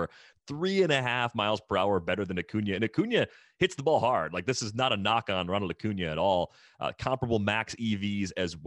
three and a half miles per hour better than Acuna. And Acuna hits the ball hard. Like this is not a knock on Ronald Acuna at all. Uh, comparable max EVs as